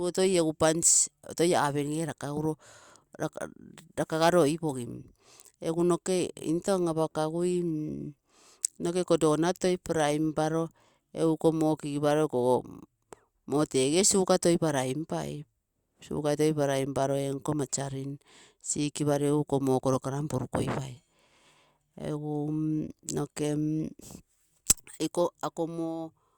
toi oven gere rakaguro, rakagaro oipogim egu noke into, an-apakagui, nagai iko dounat toi rakagaro, iko moo kigiparo ikogo moo teegere sugar toi frying etal, sugar toi frying etai ee nko magarin sikiparo egu iko moo koro karami porukoipai, egu noke ako